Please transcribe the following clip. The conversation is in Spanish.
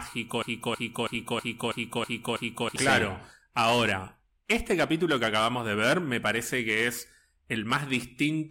mágico, claro. Ahora, este capítulo que acabamos de ver me parece que es el más distinto